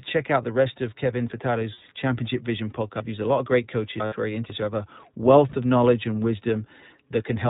check out the rest of Kevin Furtado's Championship Vision podcast, where he interviews a lot of great coaches who have a wealth of knowledge and wisdom that can help